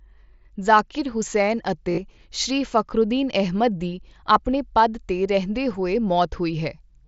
ਜਾਕਿਰ ਹੁਸੈਨ ਅਤੇ ਸ਼੍ਰੀ ਫਖਰੂਦੀਨ ਅਹਿਮਦ ਦੀ ਆਪਣੇ ਪਦ ਤੇ ਰਹਿੰਦੇ ਹੋਏ ਮੌਤ ਹੋਈ ਹੈ।